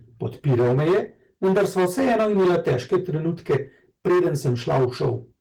Podpiral me je, vendar sva vseeno imela težke trenutke preden sem šla v šov.